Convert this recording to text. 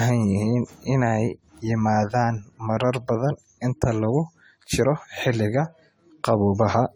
badan yihiin inay yimaadaan marar badan inta lagu jiro xilliga qaboobaha.